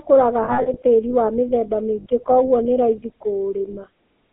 ũkũraga harĩ tĩĩri wa mĩthemba mĩingĩ, kogwo nĩ raithi kũũrĩma.